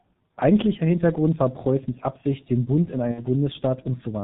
Eigentlicher Hintergrund war Preußens Absicht, den Bund in einen Bundesstaat umzuwandeln.